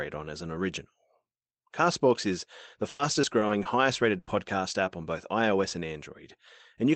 on as an original. Castbox is the fastest growing, highest rated podcast app on both iOS and Android, and you